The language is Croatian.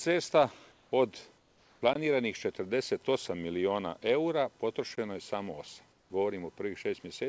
cesta od planiranih 48 miliona eura potrošeno je samo 8. Govorimo o prvih 6 mjeseci